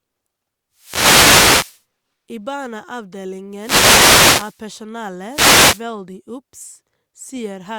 I barneavdelingen er personalet veldig obs, sier